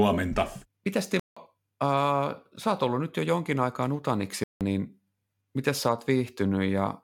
huomenta. Mitäs Timo, äh, sä oot ollut nyt jo jonkin aikaa Nutanixilla, niin miten sä oot viihtynyt ja